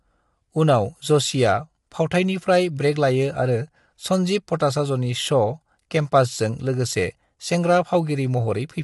उनाव, ज'शीआ फावथाइनिफ्राय ब्रेक लायो आरो संजीव भट्टाचार्यनि श' केम्पासजों लोगोसे सेंग्रा फावगिरि महरै